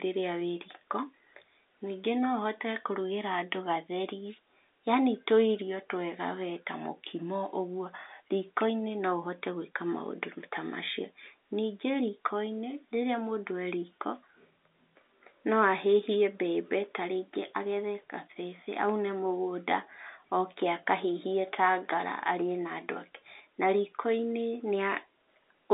rĩrĩa wĩ riko, ningĩ no ũhote kũrugĩra andũ gatheri, yani tũirio twega we ta mũkimo ũguo, riko-inĩ no ũhote gwĩka maũndũ ta macio. Ningĩ riko-inĩ rĩrĩa mũndũ e riko, no ahĩhie mbembe ta ringĩ agethe kabebe, aune mũgũnda, oke akahĩhie ta ngara arĩe na andũ ake. Na riko-inĩ nĩ